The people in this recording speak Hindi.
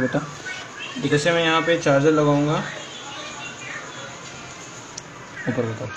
बता जैसे मैं यहाँ पे चार्जर लगाऊंगा ऊपर बता